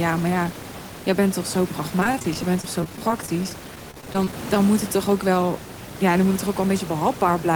ja, maar ja, jij bent toch zo pragmatisch, je bent toch zo praktisch. Dan, dan moet het toch ook wel. Ja, dan moet het toch ook wel een beetje behapbaar